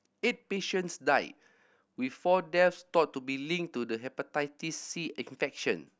eight patients died with four death thought to be linked to the Hepatitis C infection